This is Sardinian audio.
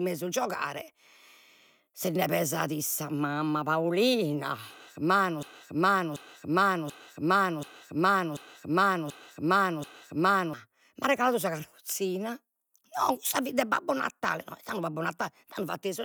mezus giogare sinde pesat issa, mamma Paulina, manos m'as regaladu sa carrozzina, no cussa fit de Babbo Natale, ma tando Babbo Natale, tando fattesi